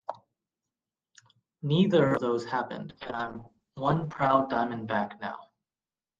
Neither of those happened and I'm one proud Diamondback now.